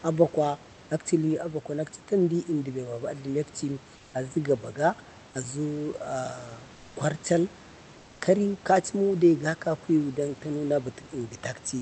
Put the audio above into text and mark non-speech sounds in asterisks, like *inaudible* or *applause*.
abakwa akchi luyu abakwana akchi tandi i əmdebe ajləmikchi, anchi azuba gabaga aʒu *hesitation* kwarchal kwari kachimau dai kaka kwiyu əmda